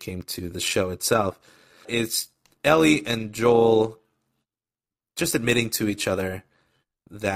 came to the show itself it's ellie and joel just admitting to each other